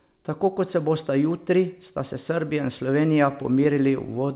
Tako kot se bosta jutri, sta se Srbija in Slovenija pomerili v uvodni